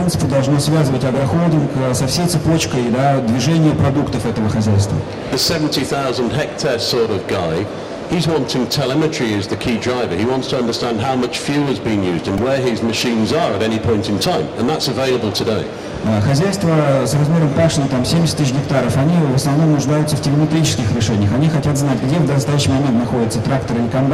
принципе, должно связывать агрохолдинг а, со всей цепочкой да, движения продуктов этого хозяйства. The 70, He's wanting telemetry as the key driver. He wants to understand how much fuel is being used and where his machines are at any point in time, and that's available today. Хозяйства с размером пашин, там 70 тысяч гектаров, они в основном нуждаются в телеметрических решениях. Они хотят знать, где в настоящий момент находится трактор или комбайн,